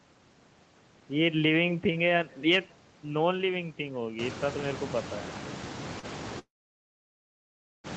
ये living thing है यार ये नॉन लिविंग थिंग होगी इतना तो मेरे को पता है